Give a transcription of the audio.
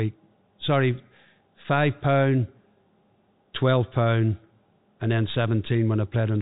week. Sorry, £5, £12 and then 17 when I played in